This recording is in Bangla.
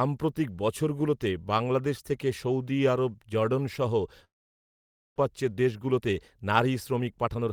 সাম্প্রতিক বছরগুলোতে বাংলাদেশ থেকে সৈৗদি আরব জর্ডানসহ মধ্যপ্রাচ্যের দেশ গুলোতে নারী শ্রমিক পাঠানোর